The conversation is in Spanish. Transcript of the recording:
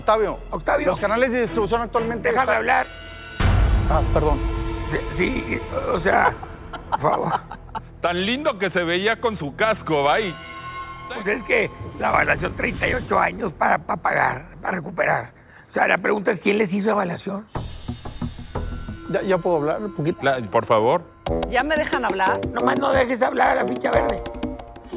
Octavio. Octavio. Los canales de distribución actualmente. Déjame hablar. Ah, perdón. Sí, o sea, por Tan lindo que se veía con su casco, va pues es que la avalación 38 años para, pagar, para recuperar. O sea, la pregunta es, ¿quién les hizo avalación? ¿Ya, ya puedo hablar un poquito? por favor. ¿Ya me dejan hablar? Nomás no dejes hablar a la ficha verde.